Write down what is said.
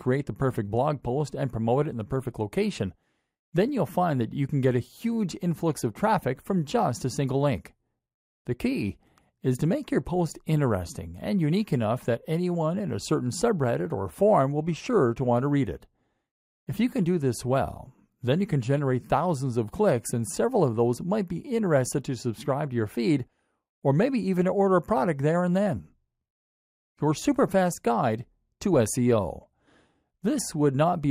create the perfect blog post and promote it in the perfect location, then you'll find that you can get a huge influx of traffic from just a single link. The key is to make your post interesting and unique enough that anyone in a certain subreddit or forum will be sure to want to read it. If you can do this well, then you can generate thousands of clicks and several of those might be interested to subscribe to your feed or maybe even to order a product there and then. Your super fast Guide to SEO. This would not be